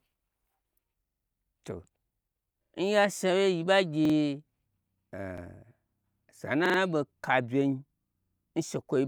to n ya shawye yi ɓa gye sanu'a ɓei ka bye nyim n shekwoyi